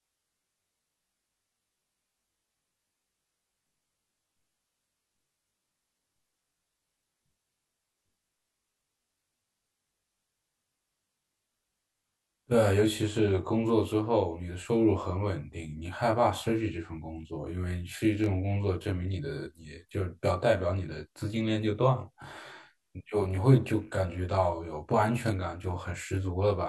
对，尤其是工作之后，你的收入很稳定，你害怕失去这份工作，因为失去这种工作，证明你的你就表代表你的资金链就断了，你就你会就感觉到有不安全感，就很十足了吧？